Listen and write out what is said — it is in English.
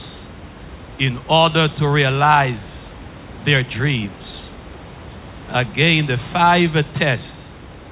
in order to realize their dreams. Again, the five tests